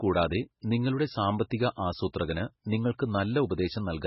കൂടാതെ, നിങ്ങളുടെ സാമ്പത്തിക ആസൂത്രകന് നിങ്ങൾക്ക് നല്ല ഉപദേശം നൽകാൻ